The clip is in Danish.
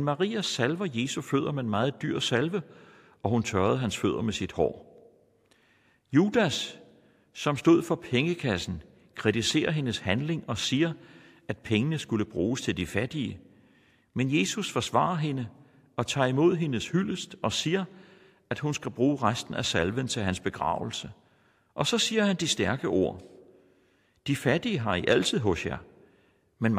Maria salver Jesu fødder med en meget dyr salve, og hun tørrede hans fødder med sit hår. Judas, som stod for pengekassen, kritiserer hendes handling og siger, at pengene skulle bruges til de fattige. Men Jesus forsvarer hende og tager imod hendes hyldest og siger, at hun skal bruge resten af salven til hans begravelse. Og så siger han de stærke ord. De fattige har I altid hos jer, men